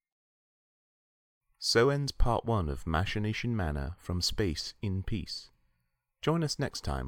So ends part one of Machination Manor from Space in Peace. Join us next time